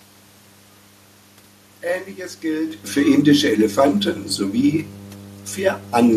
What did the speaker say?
Ähnliches gilt für indische Elefanten sowie für